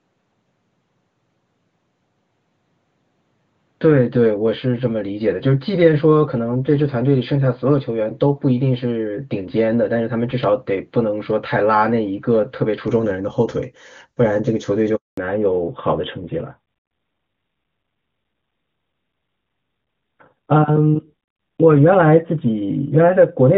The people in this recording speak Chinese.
对对，我是这么理解的，就是即便说可能这支团队里剩下所有球员都不一定是顶尖的，但是他们至少得不能说太拉那一个特别出众的人的后腿，不然这个球队就难有好的成绩了。嗯，我原来自己原来在国内